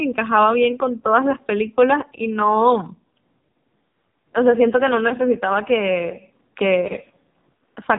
encajaba bien con todas las películas y no, o sea, siento que no necesitaba que, que